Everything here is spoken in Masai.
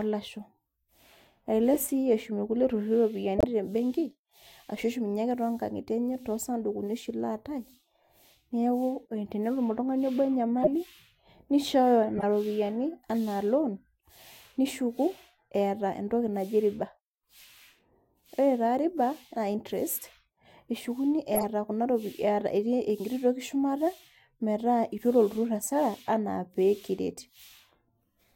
ilasho. Elelek sii eshum ilkulie truri iropiani te embeng'i, ashu eshumunye ake to nkang'ie enye ashu too isandukiuni ashi laatai, neaku tenetum oltung'ani obo enyamali neishooyo nena rupiani anaa loan nishuku eata entoki naji riba. Ore taa riba naa interest, eshukuni etii enkitio toki shumata metaa eitu elo olturur asara anaa peekiret.